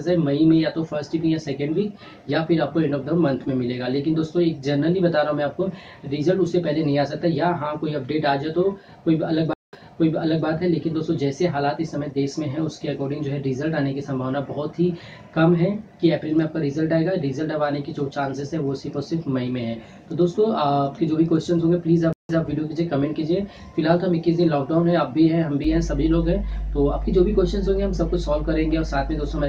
है मई में या तो फर्स्ट वीक या सेकेंड वीक या फिर आपको एंड ऑफ द मंथ में मिलेगा लेकिन दोस्तों एक जनरली बता रहा हूँ मैं आपको रिजल्ट उससे पहले नहीं आ सकता या हाँ कोई अपडेट आ जाए तो कोई अलग बात है लेकिन दोस्तों जैसे हालात इस समय देश में है उसके अकॉर्डिंग जो है रिजल्ट आने की संभावना बहुत ही कम है कि अप्रैल में आपका रिजल्ट आएगा रिजल्ट अब आने की जो चांसेस है वो सिर्फ और सिर्फ मई में है तो दोस्तों आपके जो भी क्वेश्चन होंगे प्लीज़ आप वीडियो कीजिए कमेंट कीजिए फिलहाल तो हम इक्कीस दिन लॉकडाउन है आप भी हैं हम भी हैं सभी लोग हैं तो आपके जो भी क्वेश्चन होंगे हम सबको सॉल्व करेंगे और साथ में दोस्तों हमारे